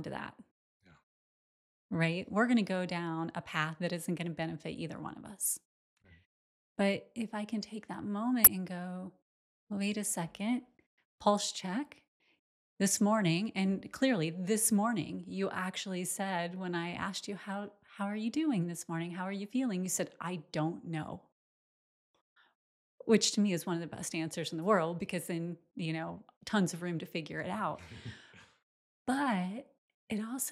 to that? Yeah. Right? We're going to go down a path that isn't going to benefit either one of us. But if I can take that moment and go, well, wait a second, pulse check this morning and clearly this morning you actually said when I asked you how how are you doing this morning? How are you feeling? You said I don't know. Which to me is one of the best answers in the world because then, you know, tons of room to figure it out. but it also